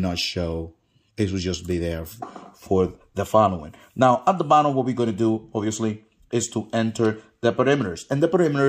not show this will just be there for the following now at the bottom what we're going to do obviously is to enter the parameters and the parameters